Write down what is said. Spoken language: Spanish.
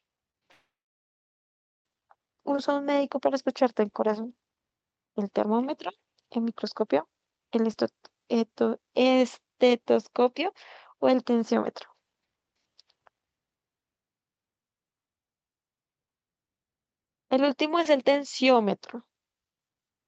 ¿Qué Usa un médico para escucharte el corazón. El termómetro, el microscopio, el esto- eto- estetoscopio o el tensiómetro. El último es el tensiómetro.